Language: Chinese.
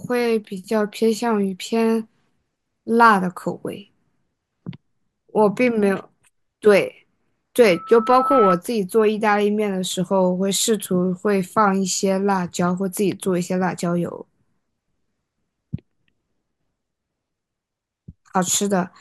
会比较偏向于偏辣的口味，我并没有，对，对，就包括我自己做意大利面的时候，我会试图会放一些辣椒，或自己做一些辣椒油，好吃的。